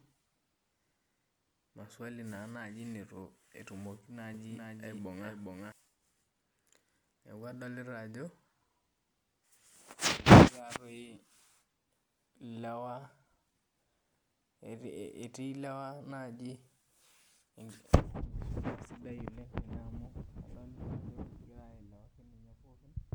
maswali etumoki nai aibunga neaku adolta ajo etii lewa etii lewa najibewwoi sidai oleng amu .